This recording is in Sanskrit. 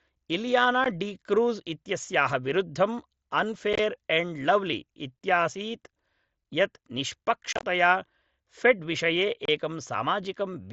इलियाना डी क्रूज् इत्यस्याः विरुद्धम् अन्फेयर् एण्ड् लव्ली इत्यासीत् यत् निष्पक्षतया फेड्विषये एकं सामाजिकं